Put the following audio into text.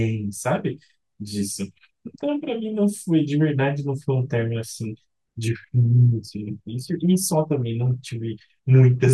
sabe, disso. Então, para mim, não foi, de verdade, não foi um término assim, difícil, difícil. E só também não tive muitas